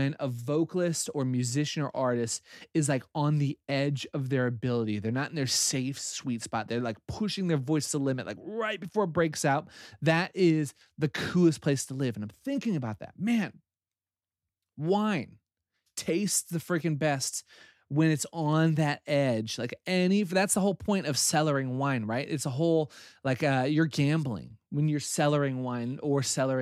a vocalist or musician or artist is like on the edge of their ability. They're not in their safe sweet spot. They're like pushing their voice to the limit, like right before it breaks out. That is the coolest place to live. And I'm thinking about that. Man, wine tastes the freaking best when it's on that edge. Like any, that's the whole point of cellaring wine, right? It's a whole, like, uh, you're gambling when you're cellaring wine or cellaring